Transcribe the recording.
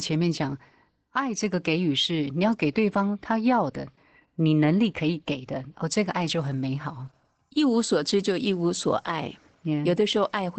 前面讲，爱这个给予是你要给对方他要的，你能力可以给的，哦，这个爱就很美好。一无所知就一无所爱，有的时候爱会